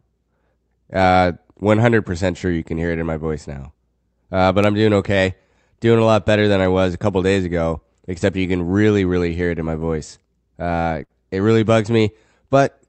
Uh, 100% sure you can hear it in my voice now. Uh, but I'm doing okay. Doing a lot better than I was a couple days ago, except you can really, really hear it in my voice. Uh, it really bugs me, but